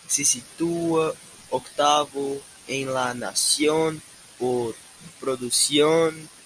Se sitúa octavo en la nación por producción